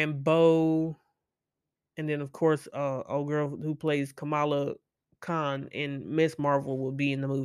Rambeau. And then, of course, uh, old girl who plays Kamala Khan and Miss Marvel will be in the movie